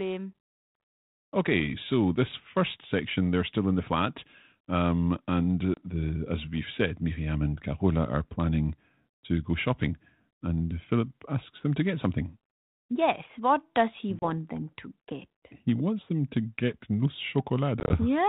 Problem. Okay, so this first section, they're still in the flat. Um, and the, as we've said, Miriam and Carola are planning to go shopping. And Philip asks them to get something. Yes, what does he hmm. want them to get? He wants them to get Nuss Chocolada.